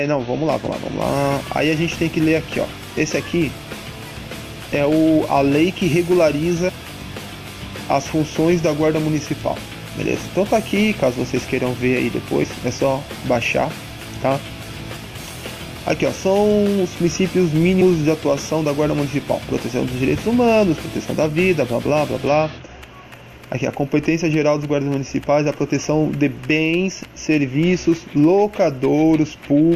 aí, não, vamos lá, vamos lá, vamos lá. Aí a gente tem que ler aqui, ó. Esse aqui é o, a lei que regulariza as funções da Guarda Municipal. Beleza? Então tá aqui, caso vocês queiram ver aí depois, é só baixar, tá? Aqui ó, são os princípios mínimos de atuação da Guarda Municipal: proteção dos direitos humanos, proteção da vida, blá blá blá blá. Aqui a competência geral dos guardas municipais é a proteção de bens, serviços, locadouros